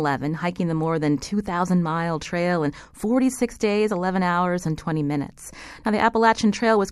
hiking the more than 2,000 mile trail in 46 days, 11 hours, and 20 minutes. Now, the Appalachian Trail was